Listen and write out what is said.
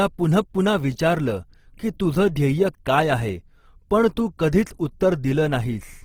पुनःपुन्हा विचारलं की तुझं ध्येय काय आहे, पण तू कधीच उत्तर दिलं नाहीस.